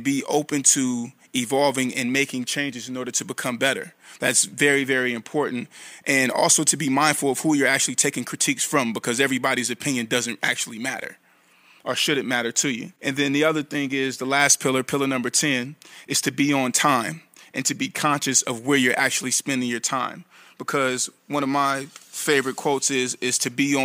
be open to evolving and making changes in order to become better. That's very, very important. And also to be mindful of who you're actually taking critiques from because everybody's opinion doesn't actually matter or should it matter to you. And then the other thing is the last pillar, pillar number 10, is to be on time and to be conscious of where you're actually spending your time. Because one of my favorite quotes is is to be on